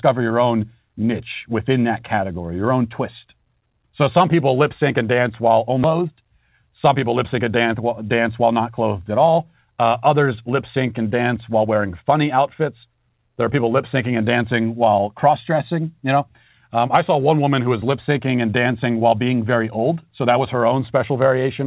discover your own niche within that category, your own twist. So some people lip sync and dance while only clothed. Some people lip sync and dance, dance while not clothed at all. Uh, others lip sync and dance while wearing funny outfits. There are people lip syncing and dancing while cross dressing, you know. Um, I saw one woman who was lip syncing and dancing while being very old. So that was her own special variation